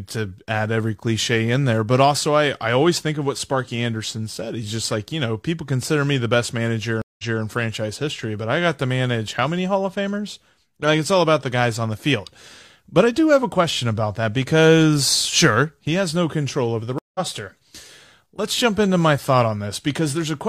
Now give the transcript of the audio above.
to add every cliche in there, but also I, I always think of what Sparky Anderson said. He's just like, you know, people consider me the best manager in franchise history, but I got to manage how many Hall of Famers? Like, it's all about the guys on the field. But I do have a question about that because, sure, he has no control over the roster let's jump into my thought on this because there's a